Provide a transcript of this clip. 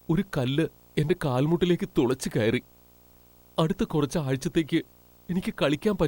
ഒരു കല്ല് എന്റെ കാൽമുട്ടിലേക്ക് തുളച്ച് കയറി. അടുത്ത കുറച്ച് ആഴ്ചത്തേക്ക് എനിക്ക് കളിക്കാൻ